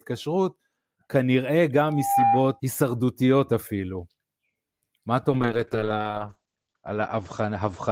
ההתקשרות, כנראה גם מסיבות הישרדותיות אפילו. מה את אומרת על ההבחנה